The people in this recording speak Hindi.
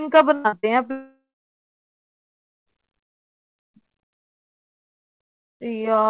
का बनाते हैं यार